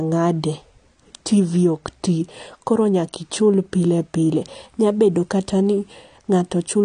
ng'adi tivi ok ti koro nyaka ichul pile pile nya bedo kata ni ng'ato chulo